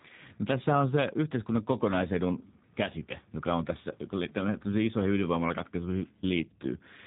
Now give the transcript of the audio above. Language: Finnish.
No, tässä on se yhteiskunnan kokonaisedun käsite, joka on tässä, tämmöisiin isoihin ydinvoimalaratkaisuihin liittyy.